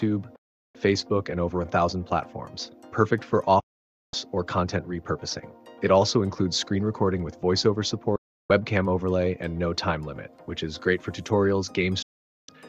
YouTube, Facebook, and over a thousand platforms, perfect for offline use or content repurposing. It also includes screen recording with voiceover support, webcam overlay, and no time limit, which is great for tutorials, game